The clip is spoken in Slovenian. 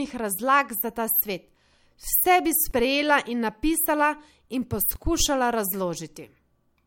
razlag za ta svet, vse bi sprejela in napisala in poskušala razložiti.